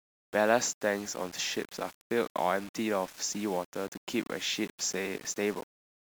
ballast tanks on the ships are filled or emptied of seawater to keep a ship stable